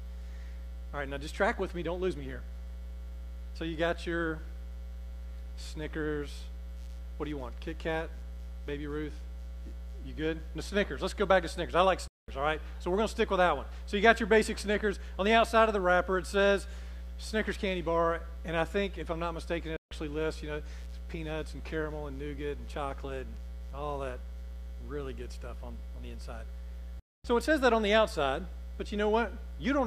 All right, now just track with me, don't lose me here. So you got your Snickers. What do you want? Kit Kat? Baby Ruth? You good? The Snickers. Let's go back to Snickers. I like Snickers, all right? So we're going to stick with that one. So you got your basic Snickers. On the outside of the wrapper, it says Snickers candy bar. And I think, if I'm not mistaken, it actually lists, you know, peanuts and caramel and nougat and chocolate and all that really good stuff on, on the inside. So it says that on the outside, but you know what? You don't